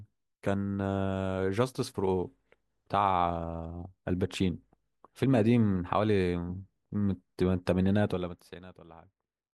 كان جاستس فور او بتاع آه، الباتشينو فيلم قديم من حوالي من الت- من الثمانينات ولا من التسعينات ولا حاجه